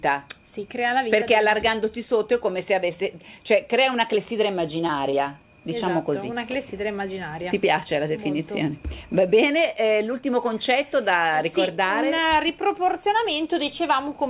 Si crea la vita. Perché allargandoti sotto è come se avesse, cioè crea una clessidra immaginaria. Diciamo esatto, così. Una clessidra immaginaria. Ti piace la definizione? Molto. Va bene, eh, l'ultimo concetto da ricordare. Sì, un riproporzionamento, dicevamo,